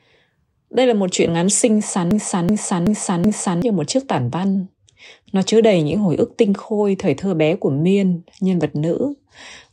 Đây là một chuyện ngắn xinh xắn, như một chiếc tản văn. Nó chứa đầy những hồi ức tinh khôi thời thơ bé của Miên, nhân vật nữ.